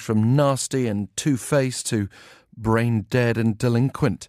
from nasty and two-faced to brain dead and delinquent.